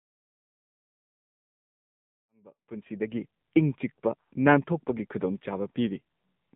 ꯑꯗꯨꯅ ꯁꯍꯔꯒꯤ ꯏꯔꯥꯡ-ꯂꯥꯡꯕ ꯄꯨꯟꯁꯤꯗꯒꯤ ꯏꯪ-ꯆꯤꯛꯄ ꯅꯥꯟꯊꯣꯛꯄꯒꯤ ꯈꯨꯗꯣꯡꯆꯥꯕ ꯄꯤꯔꯤ꯫